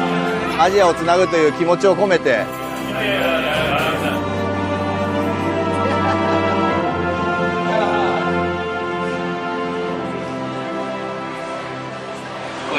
で アジアをつなぐという気持ちを込めて。こういう